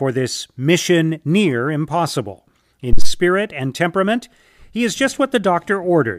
for this mission near impossible. In spirit and temperament, he is just what the doctor ordered